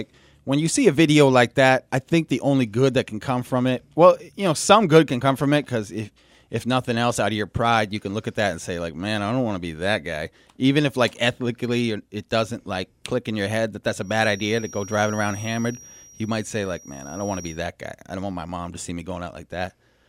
when you see a video like that, I think the only good that can come from it, well, you know, some good can come from it because if if nothing else, out of your pride, you can look at that and say, like, man, I don't want to be that guy. Even if, like, ethically, it doesn't, like, click in your head that that's a bad idea to go driving around hammered, you might say, like, man, I don't want to be that guy. I don't want my mom to see me going out like that.